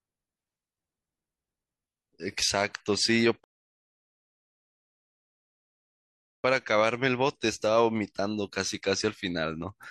Exacto, sí, yo para acabarme el bote estaba vomitando casi casi al final, ¿no?